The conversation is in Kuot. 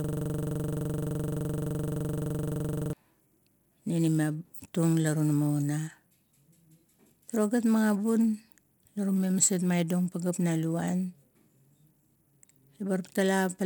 ninimiap tung la tunamauna. Turo gat magabun la tume maset maidong pagaep na luvuan, bir tala